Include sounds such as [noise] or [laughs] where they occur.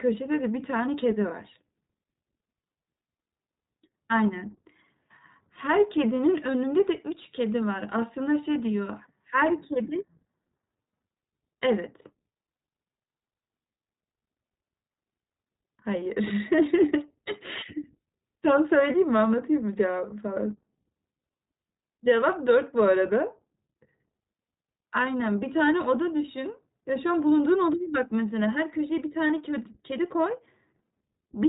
köşede de bir tane kedi var. Aynen. Her kedinin önünde de üç kedi var. Aslında şey diyor. Her kedi... Evet. Hayır. [laughs] Tam söyleyeyim mi? Anlatayım mı cevabı falan? Cevap dört bu arada. Aynen. Bir tane oda düşün. Ya şu an bulunduğun odaya bak mesela. Her köşeye bir tane kö- kedi koy. Bir